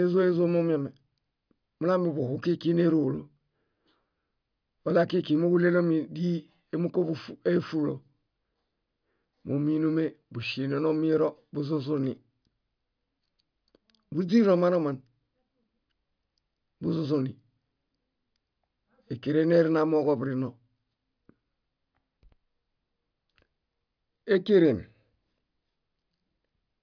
nézoezo miame. Mulami buhu kikiin érolo wala kikiin móġulelomi díi émukubufu éfulo. Mómuinume búŝene nomiro buzuzuni. Búźiro manoman. Buzuzuni. Ékeren neren amooġo burino. Ékeren,